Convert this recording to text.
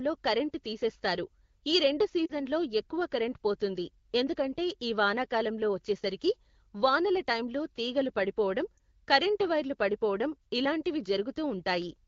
Current తీసేస్తారు, ఈ రెండు సీజన్లో ఎక్కువ కరెంట్ పోతుంది ఎందుకంటే ఈ వానాకాలంలో ఒచ్చేసరికి వానల టైమ్లో తీగలు పడిపోవడం కరెంట్ వైర్లు పడిపోవడం ఇలాంటివి జరుగుతూ ఉంటాయి.